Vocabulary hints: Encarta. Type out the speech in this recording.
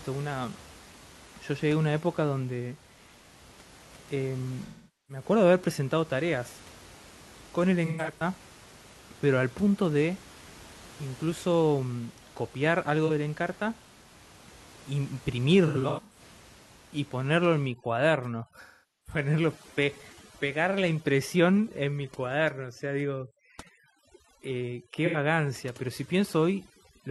esto, una, yo llegué a una época donde em, acuerdo de haber presentado tareas con el Encarta pero al punto de incluso mm, copiar algo de la Encarta, imprimirlo y ponerlo en mi cuaderno. ponerlo, pe- pegar la impresión en mi cuaderno. O sea, digo, eh, qué vagancia. Pero si pienso hoy,